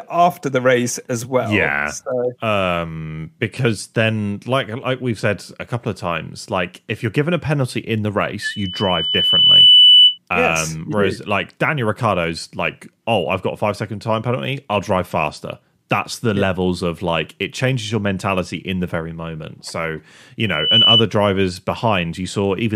after the race as well. Yeah. So. Um, because then, like like we've said a couple of times, like if you're given a penalty in the race, you drive differently. Um, yes, whereas, like Daniel Ricciardo's, like, oh, I've got a five second time penalty, I'll drive faster that's the yeah. levels of like it changes your mentality in the very moment so you know and other drivers behind you saw even